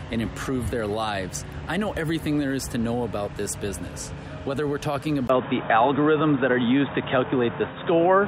and improve their lives. I know everything there is to know about this business. Whether we're talking about the algorithms that are used to calculate the score,